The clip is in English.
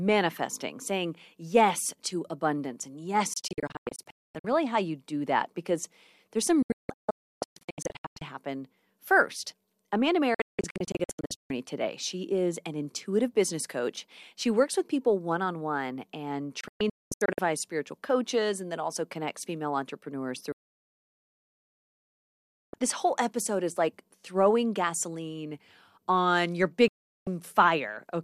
manifesting, saying yes to abundance and yes to your highest path, and really how you do that because there's some real elemental things that have to happen first. Amanda Marit is going to take us on this journey today. She is an intuitive business coach. She works with people one on one and trains and certifies spiritual coaches and then also connects female entrepreneurs through This whole episode is like throwing gasoline on your big dream fire,